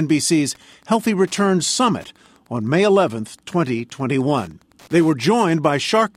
CNBC's Healthy Returns Summit on May 11, 2021. They were joined by Shark